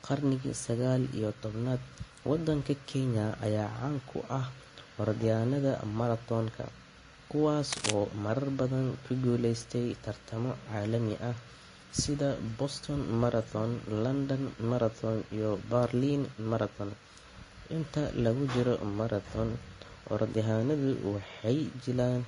qarnigii sagaal iyo tobnaad. Waddanka Kenya ayaa caan ku ah orodyahannada marathon-ka kuwaas oo marar badan ku guuleystay tartamo caalami ah sida Boston Marathon, London Marathon, iyo Berlin Marathon. Inta lagu jiro marathon, orodyahannadu waxay maraan